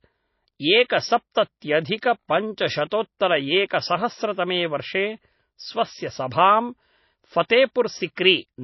एकसप्तत्यधिकपञ्चशतोत्तरएकसहस्रतमे वर्षे स्वस्य सभां फ़तेह्पुर् सिक्री